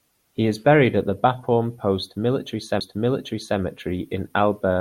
He is buried at the Bapaume Post Military Cemetery in Albert,